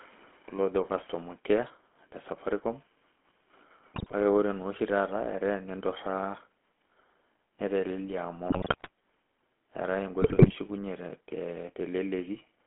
kulo ojo Customer care le safaricom, kake ore noshi taata, netaa eninturraa, netelelia amu eetae enkoitoi nishukunye teleleki